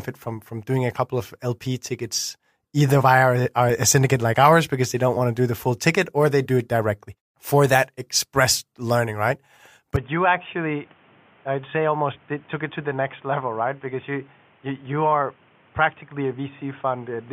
from from doing a couple of LP tickets either via a syndicate like ours because they don't want to do the full ticket or they do it directly for that express learning, right? But you actually, I'd say almost did, took it to the next level, right? Because you, you, you are practically a VC fund, at